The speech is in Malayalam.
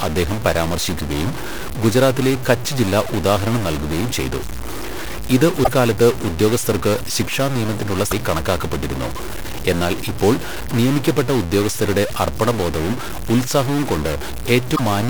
അദ്ദേഹം പരാമർശിക്കുകയും ഗുജറാത്തിലെ കച്ച് ജില്ല ഉദാഹരണം നൽകുകയും ചെയ്തു, ഇത് കാലത്ത് ഉദ്യോഗസ്ഥർക്ക് ശിക്ഷാ നിയമനത്തിനുള്ള കണക്കാക്കപ്പെട്ടിരുന്നു, എന്നാൽ ഇപ്പോൾ നിയമിക്കപ്പെട്ട ഉദ്യോഗസ്ഥരുടെ അർപ്പണബോധവും ഉത്സാഹവും കൊണ്ട് ഏറ്റവും